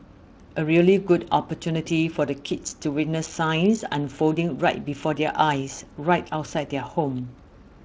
a really good opportunity for the kids to witness science unfolding right before their eyes right outside their home